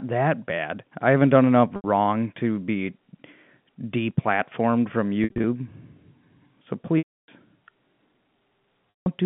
that bad. I haven't done enough wrong to be deplatformed from YouTube. So please don't